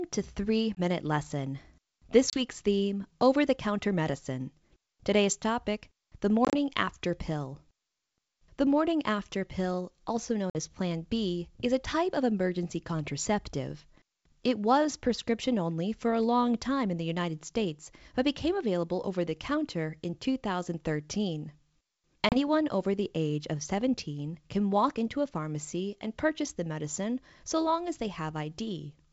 to 3 Minute Lesson. This week's theme over the counter medicine. Today's topic the morning after pill. The morning after pill, also known as Plan B, is a type of emergency contraceptive. It was prescription only for a long time in the United States, but became available over the counter in 2013. Anyone over the age of 17 can walk into a pharmacy and purchase the medicine so long as they have ID.